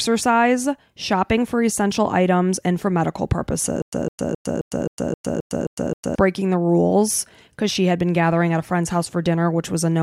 exercise, shopping for essential items, and for medical purposes. breaking the rules because she had been gathering at a friend's house for dinner, which was a no